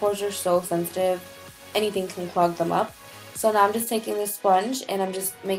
pores are so sensitive. Anything can clog them up. So now I'm just taking this sponge and I'm just making